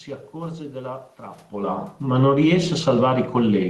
si accorge della trappola, ma non riesce a salvare i colleghi.